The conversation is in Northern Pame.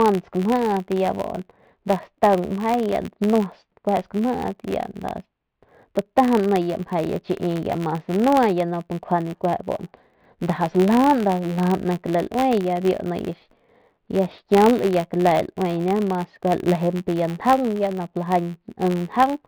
skamjit ya nda statajan ni ya chii ya mas danua y ya nup kueje ndaja saljajan ni kle laui y ya biu ni ya xkial ni ya kle laui ya lalejemp njaung ya nup lajañ ing njaung.